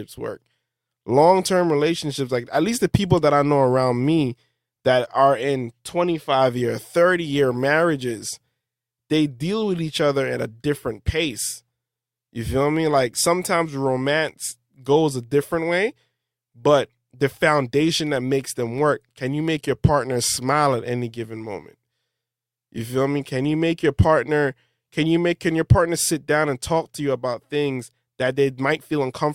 work. Long term relationships, like at least the people that I know around me that are in 25 year, 30 year marriages, they deal with each other at a different pace. You feel me? Like sometimes romance goes a different way, but the foundation that makes them work, can you make your partner smile at any given moment? You feel me? Can you make your partner can you make can your partner sit down and talk to you about things that they might feel uncomfortable